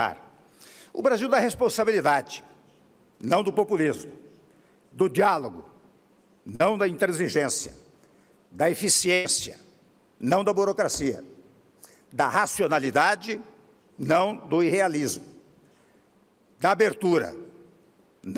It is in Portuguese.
O Brasil dá responsabilidade não do populismo, do diálogo, não da intransigência, da eficiência, não da burocracia, da racionalidade, não do irrealismo, da abertura,